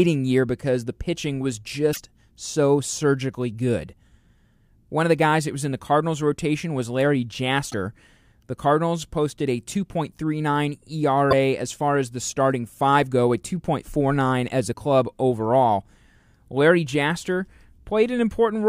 year because the pitching was just so surgically good. One of the guys that was in the Cardinals rotation was Larry Jaster. The Cardinals posted a 2.39 ERA as far as the starting five go, a 2.49 as a club overall. Larry Jaster played an important